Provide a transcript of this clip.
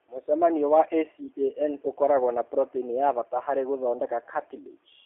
Mũcemanio wa ACAN ũkoragwo na protein ya bata harĩ gũthondeka cartilage.